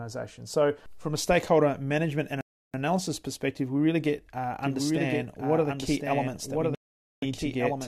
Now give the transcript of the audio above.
organization. So, from a stakeholder management and analysis perspective, we really get uh, understand what are the key elements that we need to get